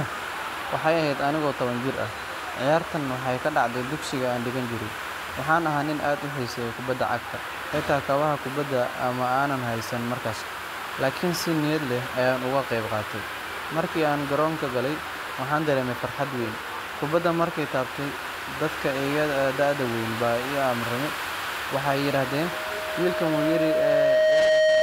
Waxay ahayd anigoo taban jir ah, ciyaartaana waxay ka dhacday dugsigii aan dhigan jiray. Waxaan ahaa nin aad u xiiseeya kubadda cagta, xitaa kabaha kubadda ma aanan haysan markaas, laakiin si niyad leh ayaan uga qayb qaatay. Markii aan garoonka galay, waxaan dareemay farxad weyn. Kubadda markaan taabtay, dadka iga da’da weyn baa i amaanay, waxay yiraahdeen "Wiilkaan wuu ciyaari karaa."